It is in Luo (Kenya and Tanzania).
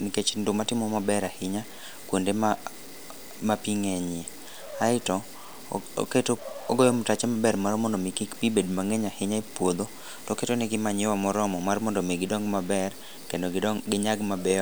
nikech nduma timo maber ahinya kuonde ma pi ng'enyie. Aeto ogoyo mtache maber mar mondo mi kik pi bed mang'eny ahinya e puodho toketonegi manyiwa moromo mar mondo omi gidong maber kendo ginyag mabeyo